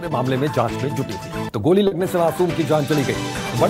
पूरे मामले में जांच में जुटी थी तो गोली लगने से मासूम की जान चली गई बड़ी